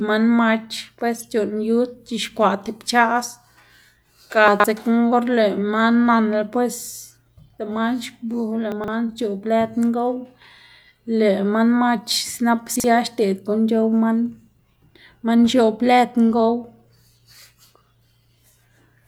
man mach pues c̲h̲uꞌnn yud c̲h̲ixkwaꞌ tib pchaꞌs ga dzekna or lëꞌ man nanla pues lëꞌ man xgu, lëꞌ man c̲h̲oꞌb lëd ngow, lëꞌ man mach nap sia xdeꞌd guꞌn c̲h̲ow man, man x̱oꞌb lëd ngow.